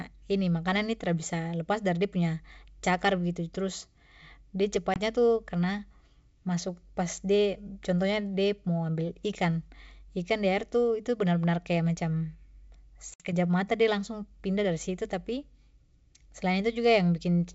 makanan ini tra bisa lepas dari da punya cakar begitu. Trus de cepatnya tu karena masuk pas de, contohnya de mo ambil ikan, ikan di air tu itu bener-bener kaya macam sekejap mata de langsung pindah dari situ. Tapi selain itu juga yang bikin